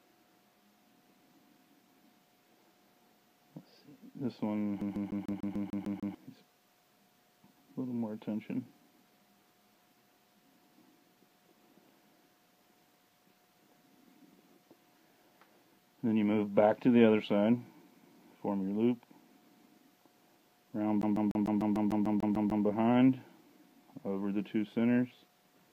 This one is a little more attention. Then you move back to the other side, form your loop, round behind, over the two centers,